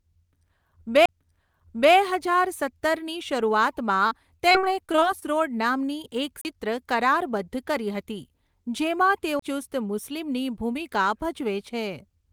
બે હજાર સત્તરની શરૂઆતમાં, તેમણે ક્રોસરોડ નામની એક ચલચિત્ર કરારબદ્ધ કરી હતી, જેમાં તેઓ રૂઢિચુસ્ત મુસ્લિમની ભૂમિકા ભજવે છે.